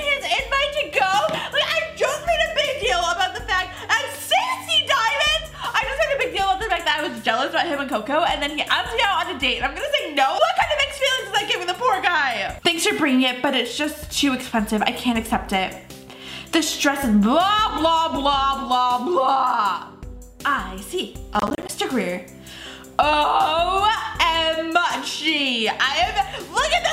Coco and then he asks me out on a date I'm gonna say no? What kind of mixed feelings is that giving the poor guy? Thanks for bringing it, but it's just too expensive. I can't accept it. The stress is blah, blah, blah, blah, blah. I see. Alert Mr. Grier. OMG. I am, look at